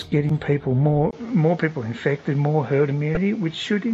getting people more more people infected, more herd immunity, which should in